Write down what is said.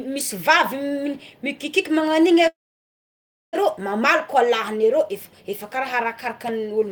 misy vaviny mikiky magnagno iny aroa mamaly koa ny lahiny aroa efa ka ararakaraka